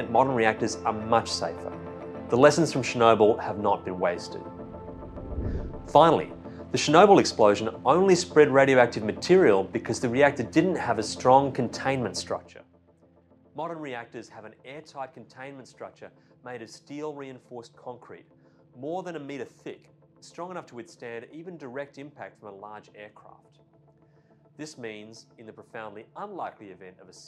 that modern reactors are much safer. The lessons from Chernobyl have not been wasted. Finally, the Chernobyl explosion only spread radioactive material because the reactor didn't have a strong containment structure. Modern reactors have an airtight containment structure made of steel-reinforced concrete, more than a metre thick, strong enough to withstand even direct impact from a large aircraft. This means, in the profoundly unlikely event of a